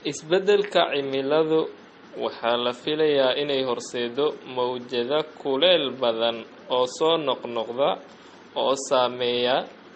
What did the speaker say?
Isbeddelka cimiladu waxa la filayaa inay horseeddo mowjado kulayl badan oo soo noqnoqda, oo saameeya